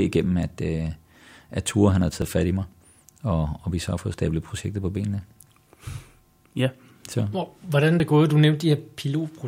igennem, at, øh, at Ture han har taget fat i mig, og, og vi så har fået stablet projektet på benene. Ja. Så. Hvordan er det gået? Du nævnte de her pilotprojekter,